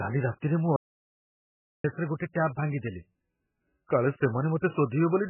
କାଲି ରାତିରେ ମୁଁ ମେସ୍‌ରେ ଗୋଟେ ଟ୍ୟାପ୍ ଭାଙ୍ଗିଦେଲି, କାଳେ ସେମାନେ ମତେ ଶୋଧିବେ ବୋଲି